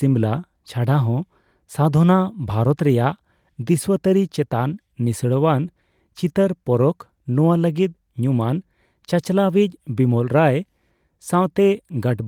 ᱥᱤᱢᱞᱟ' ᱪᱷᱟᱰᱟᱦᱚᱸ, ᱥᱟᱫᱷᱚᱱᱟ ᱵᱷᱟᱨᱚᱛ ᱨᱮᱭᱟᱜ ᱫᱤᱥᱩᱣᱟᱹᱛᱟᱨᱤ ᱪᱮᱛᱟᱱ ᱤᱥᱲᱟᱣᱟᱱ ᱪᱤᱛᱟᱹᱨ ᱯᱚᱨᱚᱠᱷ ᱼᱱᱚᱣᱟ ᱞᱟᱹᱜᱤᱫ ᱧᱩᱢᱟᱱ ᱪᱟᱼᱪᱟᱞᱟᱣ ᱤᱡ ᱵᱤᱢᱚᱞ ᱨᱟᱭ ᱥᱟᱣᱛᱮᱭ